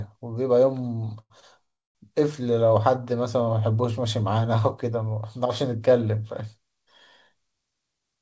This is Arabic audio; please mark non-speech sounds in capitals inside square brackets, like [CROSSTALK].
وبيبقى يوم قفل لو حد مثلا ما بيحبوش ماشي معانا [LAUGHS] أو كده ما بنعرفش نتكلم فاهم